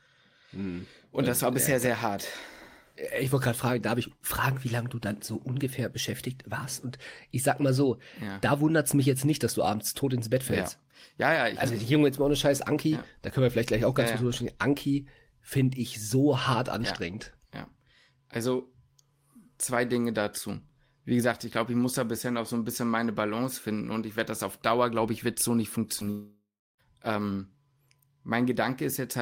Mhm. Und das war bisher ja. Äh, sehr hart. Äh, ich wollte gerade fragen, darf ich fragen, wie lange du dann so ungefähr beschäftigt warst? Und ich sag mal so, ja. da wundert es mich jetzt nicht, dass du abends tot ins Bett fällst. Ja, ja. ja also die Junge jetzt mal ohne Scheiß, Anki, ja. da können wir vielleicht gleich auch ganz kurz drüber sprechen. Anki finde ich so hart anstrengend. ja. Also zwei Dinge dazu wie gesagt, ich glaube, ich muss da bisher noch so ein bisschen meine Balance finden und ich werde das auf Dauer, glaube ich, wird so nicht funktionieren. Ähm, mein Gedanke ist jetzt